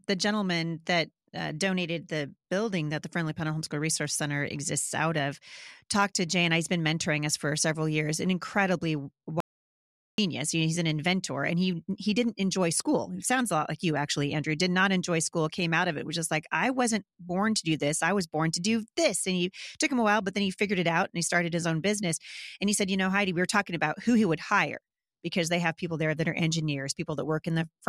the gentleman that uh, donated the building that the Friendly Penna Homeschool Resource Center exists out of, talked to Jay, and he's been mentoring us for several years. An incredibly wise genius. He's an inventor, and he he didn't enjoy school. It sounds a lot like you, actually, Andrew. Did not enjoy school. Came out of it was just like I wasn't born to do this. I was born to do this. And he took him a while, but then he figured it out and he started his own business. And he said, you know, Heidi, we were talking about who he would hire because they have people there that are engineers, people that work in the